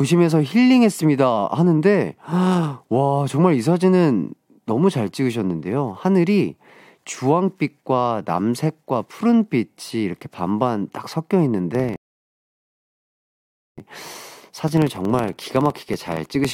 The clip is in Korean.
도심에서 힐링했습니다. 하는데, 아. 와, 정말 이 사진은 너무 잘 찍으셨는데요. 하늘이 주황빛과 남색과 푸른빛이 이렇게 반반 딱 섞여 있는데, 사진을 정말 기가 막히게 잘 찍으신